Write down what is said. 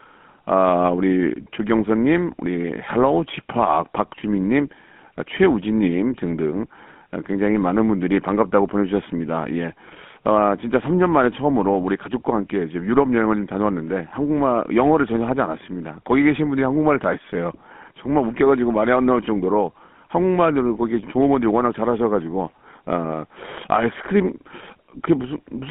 아 우리 조경선님, 우리 헬로우 지팍 박주민님, 아, 최우진님 등등 굉장히 많은 분들이 반갑다고 보내주셨습니다. 예. 아, 진짜 3년 만에 처음으로 우리 가족과 함께 지금 유럽 여행을 좀 다녀왔는데 한국말, 영어를 전혀 하지 않았습니다. 거기 계신 분들이 한국말을 다 했어요. 정말 웃겨가지고 말이 안 나올 정도로 한국말들을 거기 에 종업원들이 워낙 잘하셔가지고 아, 아이스크림 그게 무슨 무슨